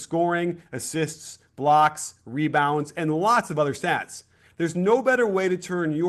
scoring, assists, blocks, rebounds, and lots of other stats. There's no better way to turn your